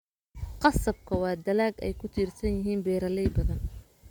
Qasabka waa dalag ay ku tiirsan yihiin beeraley badan.